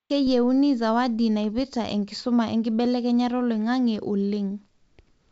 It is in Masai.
keyieuni sawadi naipirta enkisuma enkibelekenyata oloingange oleng.